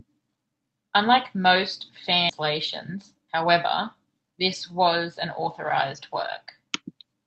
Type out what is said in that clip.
Unlike most fan translations, however, this was an authorised work.